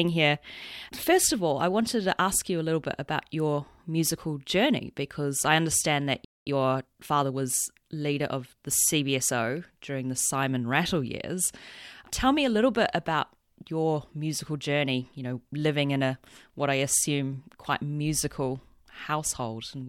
here. First of all, I wanted to ask you a little bit about your musical journey because I understand that your father was leader of the CBSO during the Simon Rattle years. Tell me a little bit about your musical journey, you know, living in a what I assume quite musical household and